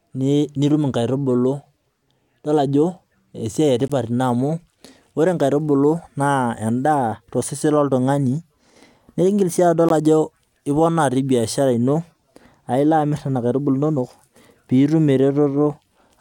nitum inkaitubulu, ore inkaitubulu naa endaa tosesen loltungani niponaa sii {biashara} ino aa ilo amirr nena aitubulu inonok nitum iropiyiani.